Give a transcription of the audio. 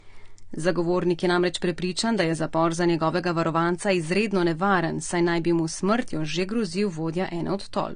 Zagovornik je namreč prepričan, da je zapor za njegovega varovanca izredno nevaren, saj naj bi mu s smrtjo že grozil vodja ene od tolp.